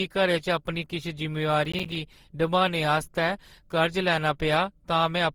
घरै च अपनी किश जिम्मेदारियें गी नभाने आस्तै कर्जा लैना पेआ तां में